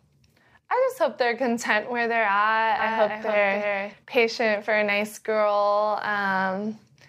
I just hope they're content where they're at. I hope they're patient for a nice girl. Um,